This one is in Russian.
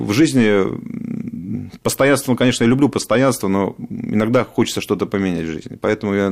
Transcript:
жизни постоянство, ну, конечно, я люблю постоянство, но иногда хочется что-то поменять в жизни. Поэтому, я,